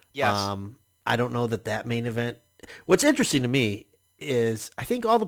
Yes. Um, I don't know that that main event. What's interesting to me is I think all the